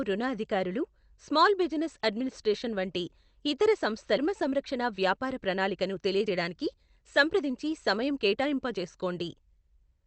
రుణ అధికారులు, small business administration వంటి ఇతర సంస్థలకు చర్మ సంరక్షణ వ్యాపార ప్రణాళికను తెలియజేయడానికి సంప్రదించి సమయం కేటాయింపచేసుకోండి.